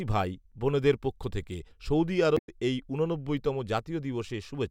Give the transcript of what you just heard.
ভাই, বোনদের পক্ষ থেকে সৌদি এই ঊননব্বইতম জাতীয় দিবসে শুভেচ্ছা